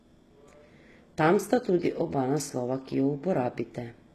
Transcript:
Tam sta tudi oba naslova, ki ju uporabite.